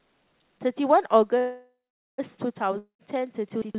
thirty one August two thousand ten thirty two